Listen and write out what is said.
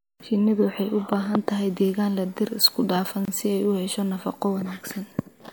Shinnidu waxay u baahan tahay deegaan leh dhir isku dhafan si ay u hesho nafaqo wanaagsan.